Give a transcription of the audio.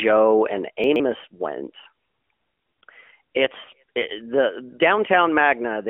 Joe and Amos went, it's the downtown Magna.